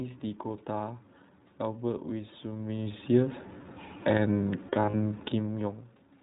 D'Cotta Albert Winsemius and Gan Kim Yong